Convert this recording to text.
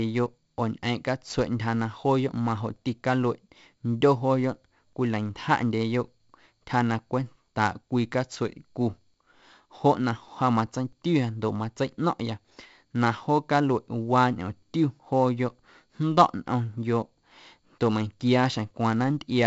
oo ñꞌeeⁿꞌ catsueꞌ ntyja na jooyoꞌ majoꞌti calueꞌndyo jooyoꞌ cwilantyjaꞌndyeyoꞌ ntyja na cwentaaꞌ cwii catsueꞌcu joꞌ na ja matseitiuya na ndoꞌ matseiꞌno̱ⁿꞌya na joo calueꞌ waa ñꞌoomtiu jooyoꞌ, jndo̱ꞌ nꞌomyoꞌ ndoꞌ meiⁿnquia xjeⁿ cwaaⁿ na nntꞌiaayoꞌ